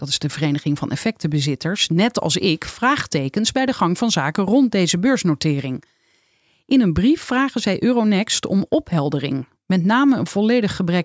dat is de Vereniging van Effectenbezitters, net als ik, vraagtekens bij de gang van zaken rond deze beursnotering. In een brief vragen zij Euronext om opheldering. Met name een volledig gebrek